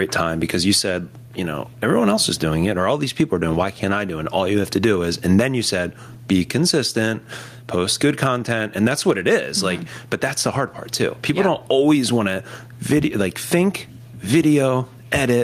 time, because you said, you know, everyone else is doing it, or all these people are doing it. Why can't I do it? And all you have to do is, and then you said, be consistent, post good content. And that's what it is. Mm-hmm. Like, but that's the hard part, too. People yeah. don't always want to video, like, think, video, edit,